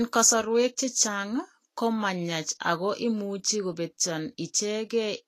kasrwek chechang, ko mayach ago imuche kobetyo ichegen